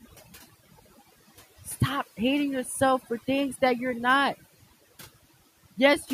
Stop hating yourself for things that you're not. Yes,